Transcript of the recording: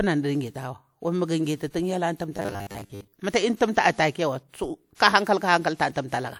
an dir ghitawa mah gah ghita tun hyel a tumta laga atake mu tadi tum talaga atake wa ka hankal ka hankal ta tumtalaga